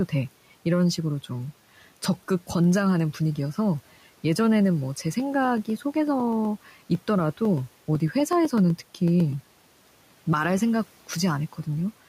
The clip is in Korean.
돼. 이런 식으로 좀 적극 권장하는 분위기여서 예전에는 뭐 제 생각이 속에서 있더라도 어디 회사에서는 특히 말할 생각 굳이 안 했거든요.